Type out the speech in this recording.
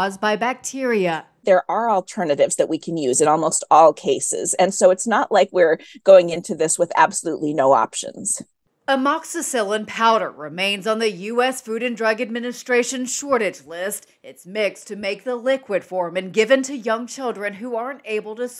by bacteria there are alternatives that we can use in almost all cases. And so it's not like we're going into this with absolutely no options. Amoxicillin powder remains on the U.S. Food and Drug Administration shortage list. It's mixed to make the liquid form and given to young children who aren't able to